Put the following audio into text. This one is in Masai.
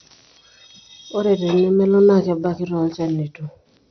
ore tenemelo na kebaaki tolchanito